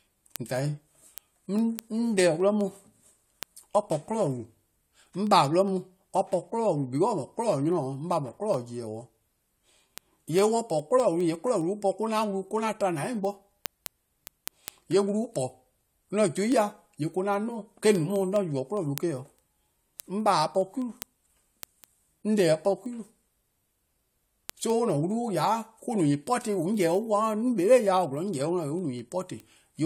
:On :tai', 'on 'de :or 'wluh-a 'on or po 'kwinehbo:-wlu:, 'on :baa' :or 'wluh-a or po 'kwinehbo:-wlu because or :mor 'kwinehbo:-nynor 'o, 'on :baa' no 'kwinehbo:-nyor-kpalu:. :yee' mor on po 'kwinehbo: wlu, :yee' :mor on po 'kwinehbo: :yee' 'kwinehbo: wlu an po-a mo-: 'an to 'dou'+ bo. :yee' wlu on po-a :mor 'on pobo-uh ya :yee' mo-: 'on 'duo:-', eh-: no-eh 'de 'on yubo 'kwinehbo: wlu. 'On :baa'-a' po 'kwi-wlu,'on 'da-a po 'kwi-wlu, so an wlu an :ya-a 'de mo-: no important :on 'on yeh-dih-uh-a 'kwa, 'on kpa dha yao 'zorn 'on yeh-dih-uh :yee' on no important' :yee'